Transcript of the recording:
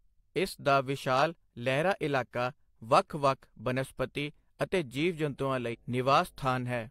ਇਸ ਦਾ ਵਿਸ਼ਾਲ, ਲਹਿਰਾ ਇਲਾਕਾ ਵੱਖ ਵੱਖ ਬਨਸਪਤੀ ਅਤੇ ਜੀਵ ਜੰਤੂਆਂ ਲਈ ਨਿਵਾਸ ਸਥਾਨ ਹੈ।